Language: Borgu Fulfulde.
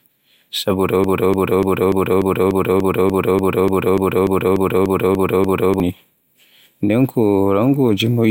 Sabu rewɓe jooni. Nden ko rangooji